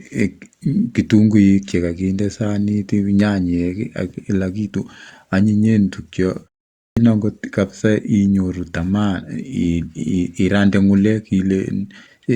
kitunguik chekakinde sanit, nyanyek ak kila kitu, anyinyen tuguchu yaain akot inyoru tamaa irande ngulekile